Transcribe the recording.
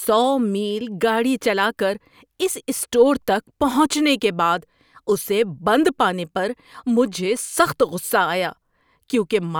سو mile گاڑی چلا کر اس اسٹور تک پہنچنے کے بعد اسے بند پانے پر مجھے سخت غصہ آیا کیونکہ